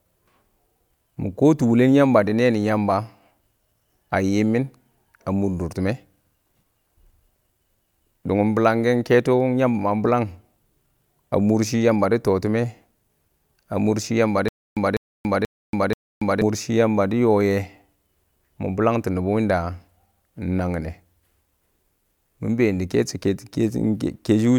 mɪ kotu wuleng yamba dɪ nɛɛn yamba a yimmin a mʊr dʊr time, dʊngʊm kebu yamba ma bɪlang a mʊr shɪ yamba dɪ tstime, a mʊr shɪ yamba dɪ mʊr yamba dɪ yeye mɪn bilangts yamba win da iɪng nangin nɛ mɪn been dɪ kɛshɛ kɛ-tɔ-keshɪ wɪɪn